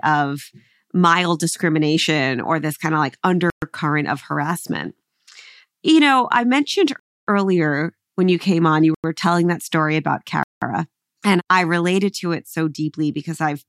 of mild discrimination or this kind of like undercurrent of harassment. You know, I mentioned earlier when you came on, you were telling that story about Kara. And I related to it so deeply because I've